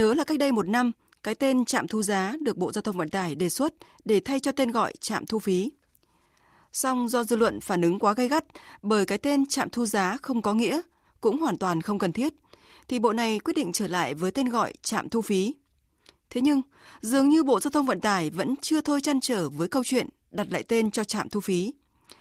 nhớ là cách đây một năm, cái tên trạm thu giá được Bộ Giao thông Vận tải đề xuất để thay cho tên gọi trạm thu phí. Song do dư luận phản ứng quá gay gắt bởi cái tên trạm thu giá không có nghĩa, cũng hoàn toàn không cần thiết thì bộ này quyết định trở lại với tên gọi trạm thu phí. Thế nhưng, dường như Bộ Giao thông Vận tải vẫn chưa thôi chăn trở với câu chuyện đặt lại tên cho trạm thu phí.